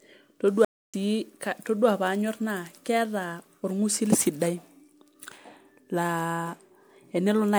todua sii todua paanyorr naa keeta orng'usil sidai laa enelo naai